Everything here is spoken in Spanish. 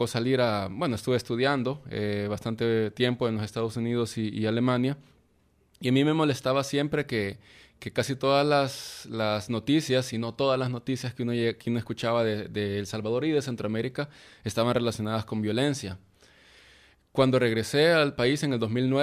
salir a, bueno, estuve estudiando eh, bastante tiempo en los Estados Unidos y, Alemania, y a mí me molestaba siempre que, casi todas las, noticias, y no todas las noticias que uno, que uno escuchaba de, El Salvador y de Centroamérica, estaban relacionadas con violencia. Cuando regresé al país en el 2009,